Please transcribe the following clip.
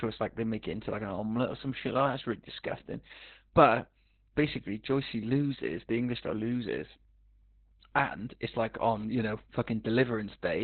sure it's like they make it into like an omelette or some shit like that. It's really disgusting. But basically, Joycey loses. The English guy loses. And it's like on you know fucking Deliverance Day